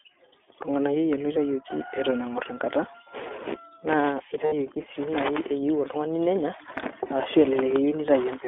orng'anayioi ele oitayioki eton eng'orr enkata naa eitayioki sii naai eyieu oltung'ani nenya ashu elelek eyieu neitaiyu embeku,